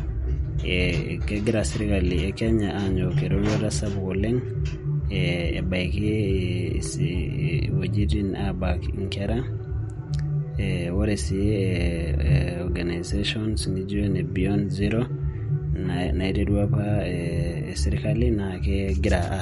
kegira sirkali e Kenya anyok eroruata sapuk oleng, ebaiki wuejiting abak inkera, ore si organisations nijo ene Beyond Zero, naiterua apa sirkali naa kegira